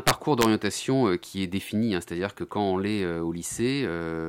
parcours d'orientation euh, qui est défini, hein, c'est-à-dire que quand on est euh, au lycée, euh,